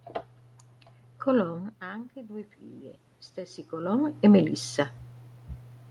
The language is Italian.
Colón ha anche due figlie, Stacy Colón e Melissa.